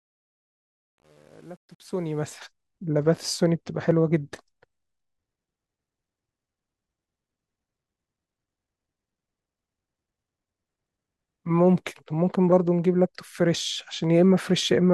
آه، لابتوب سوني مثلا اللابات السوني بتبقى حلوة جدا ممكن ممكن برضو نجيب لابتوب فريش عشان يا إما فريش يا إما